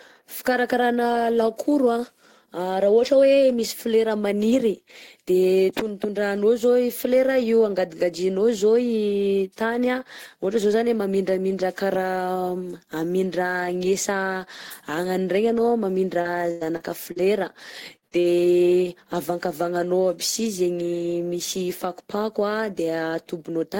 Fikarakarana lakoro raha ohatra hoe misy fleur maniry de tondratondrahanao zao i fleur io, angadingadinao zao i tany a ohatra zao zany hoe mamindramindra kara hamindra hagnetsa agnana regny anao mamindra zanaka fleur de avankavagnanao aby sy zegny misy fakopako an de ataobinao